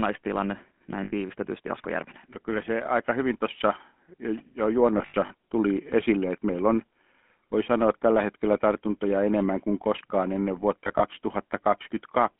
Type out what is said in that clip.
kokonaistilanne näin tiivistetysti Asko Järvinen? No kyllä se aika hyvin tuossa jo juonnossa tuli esille, että meillä on – voi sanoa että tällä hetkellä tartuntoja enemmän kuin koskaan ennen vuotta 2022.